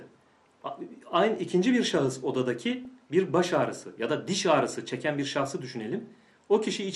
aynı ikinci bir şahıs odadaki bir baş ağrısı ya da diş ağrısı çeken bir şahsı düşünelim. O kişi